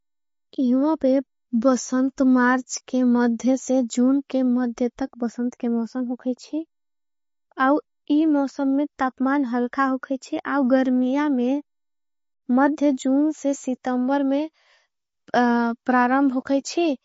इवाबे बसंत मार्ज के मद्धे से जुन के मद्धे तक। बसंत के मौसम होगाईच्छी आओ इ मौसम में। तापमान हलखा होगाईच्छी आओ गर्मिया में। मद्धे जुन से सितम्बर में प्रारम होगाईच्छी